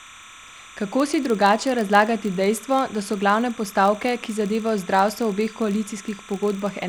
Kako si drugače razlagati dejstvo, da so glavne postavke, ki zadevajo zdravstvo, v obeh koalicijskih pogodbah